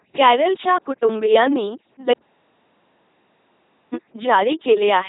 कॅरलच्या कुटुंबीयांनी जारी केले